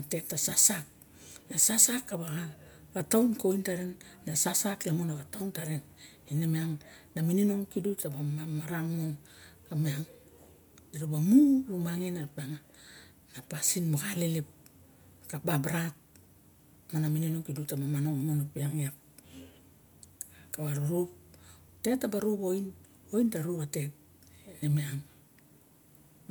tet ta sasap ka xataim ka oin taren ta sask imun a xatun tarn ine miang na inom pidu taba marou mon lamun dira ba mu nangin opiang a pasin moxa alelep babarat mana mininong kudu taba marong tawa rorop tet taba nop a oin- oin tarop a tet ne miang